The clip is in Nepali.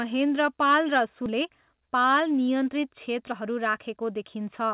महेन्द्रपाल र प्रथमले पाल नियन्त्रित क्षेत्रहरू राखेको देखिन्छ।